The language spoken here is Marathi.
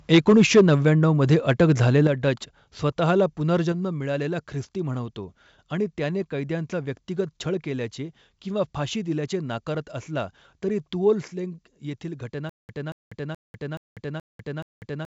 एकोणीसशे नव्याण्णऊ मध्ये अटक झालेला डच स्वतःला पुनर्जन्म मिळालेला ख्रिस्ती म्हणवतो आणि त्याने कैद्यांचा व्यक्तिगत छळ केल्याचे, किंवा फाशी दिल्याचे नाकारत असला, तरी तुओल स्लेंग येथील घटनांची